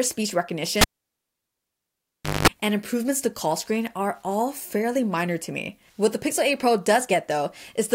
speech recognition, and improvements to call screen are all fairly minor to me. What the Pixel 8 Pro does get though is the